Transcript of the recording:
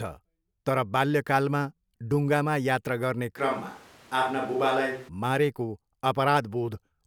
तर बाल्यकालमा डुङ्गामा यात्रा गर्ने क्रममा आफ्ना बुबालाई मारेको अपराधबोध